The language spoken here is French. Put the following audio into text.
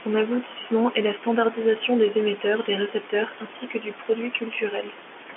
Son aboutissement est la standardisation des émetteurs, des récepteurs ainsi que du produit culturel.